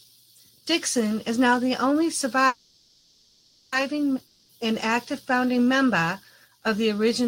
Dixon is now the only surviving, and active, founding member of the original